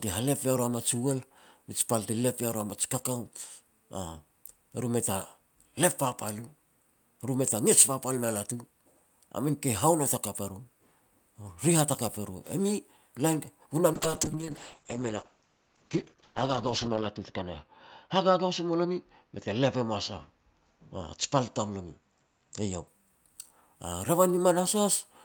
ti halep ia ru a maj uel, maj pal ti lep ia ru a maj kakao. E ru mei ta lep papal u, ru mei ta ngej papal mea latu, a min ka haunot hakap e ru, i rihat hakap e ru. E mi lain hunan katun nien, e mi na ha gagaos e mua latu te kana heh, hagagaos e mulomi be te lep e mua sah, a ji pal tamlomi, eiau. A revan ni manas has,